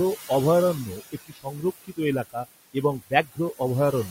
অভয়ারণ্য একটি সংরক্ষিত এলাকা এবং ব্যাঘ্র অভয়ারণ্য।